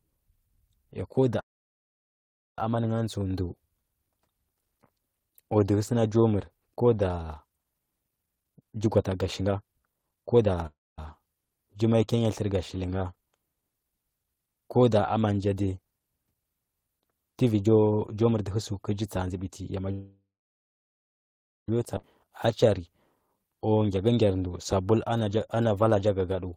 Ya ko ɗa amanə ngan tsəu ndə ku dahə səna cho məra ko ɗa cha gwa takə ga shin ga ko da cha mai ki nya tlər ga shili ga ko ɗa amann ja dai təvi cho mər dəhə sə kər cha tsa. adzə biti ya ma cho tsa. achari ku gyakəgyar ndə sabul ana vaala gagada